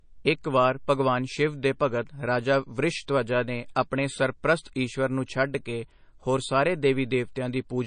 ਇੱਕ ਵਾਰ, ਭਗਵਾਨ ਸ਼ਿਵ ਦੇ ਭਗਤ ਰਾਜਾ ਵ੍ਰਿਸ਼ਧਵਜਾ ਨੇ ਆਪਣੇ ਸਰਪ੍ਰਸਤ ਈਸ਼ਵਰ ਨੂੰ ਛੱਡ ਕੇ ਹੋਰ ਸਾਰੇ ਦੇਵੀ ਦੇਵਤਿਆਂ ਦੀ ਪੂਜਾ